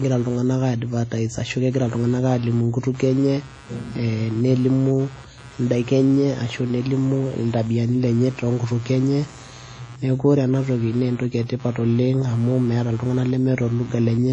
kegira iltungank ai advertise ashu kegira iltunganak aalimu inkutukie enye, nelimu idaiki enye, ashu nelimu iltabiani lenye too nkutukie enye, neeku ore ena toki naa entoki etipat oleng amu meeta iltunganak lemeeta o lugha lenye.